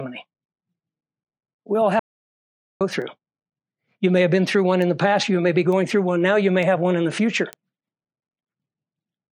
We all have go through. You may have been through one in the past, you may be going through one now, you may have one in the future.